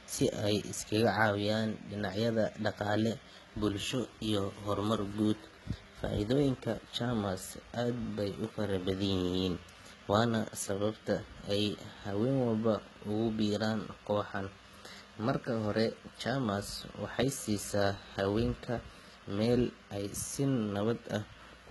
si ee iskaga cawiyan nocyaada daqale bbulsho iyo hormar guud, faidoyiinka chamas aadbayey ufara badan yihin wana sawabta ee hawen walbo ugu biran koxo marka hore chamas waxee sisa